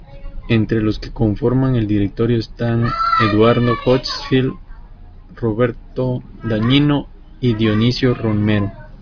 Entre los que conforman el directorio están Eduardo Hochschild, Roberto Dañino y Dionisio Romero.